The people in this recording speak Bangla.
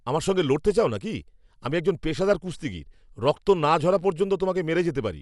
আমার সঙ্গে লড়তে চাও নাকি? আমি একজন পেশাদার কুস্তিগীর! রক্ত না ঝরা পর্যন্ত তোমাকে মেরে যেতে পারি।